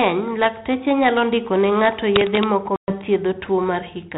lakteche nyalo ndiko ne ng'ato yedhe moko thiedho tuwo mar hiccup.